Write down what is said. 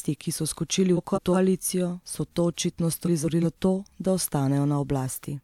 ki so skočili v to koalicijo, so to očitno storili zato, da ostanejo na oblasti.